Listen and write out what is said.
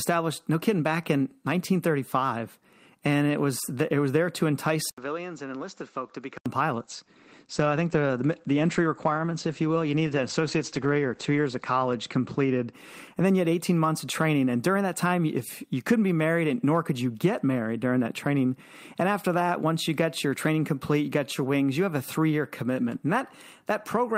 established, no kidding, back in 1935, and it was th- it was there to entice civilians and enlisted folk to become pilots. So I think the, the, the entry requirements, if you will, you needed an associate's degree or two years of college completed, and then you had 18 months of training. And during that time, if you couldn't be married, and nor could you get married during that training. And after that, once you got your training complete, you got your wings, you have a three year commitment. And that that program